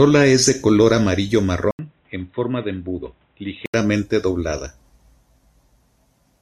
corola es de color amarillo-marrón, en forma de embudo, ligeramente doblada.